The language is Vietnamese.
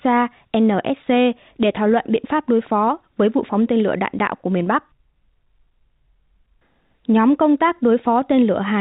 gia NSC để thảo luận biện pháp đối phó với vụ phóng tên lửa đạn đạo của miền Bắc. Nhóm công tác đối phó tên lửa Hàn